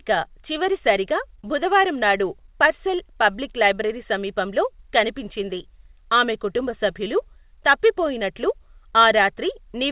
చివరిసారిగా బుధవారం నాడు పర్సెల్ పబ్లిక్ లైబ్రరీ సమీపంలో కనిపించింది, ఆమె కుటుంబ సభ్యులు, తప్పిపోయినట్లు ఆ రాత్రి